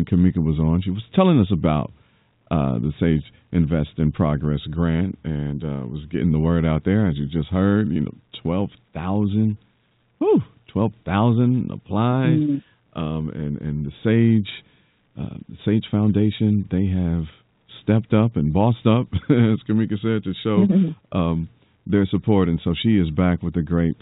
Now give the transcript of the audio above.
Cameka was on, she was telling us about. Uh, the Sage Invest in Progress grant and uh, was getting the word out there, as you just heard. You know, 12,000 whew, 12,000 applied. Mm. Um, and, and the SAGE, uh, the SAGE Foundation, they have stepped up and bossed up, as Cameka said, to show um, their support. And so she is back with the great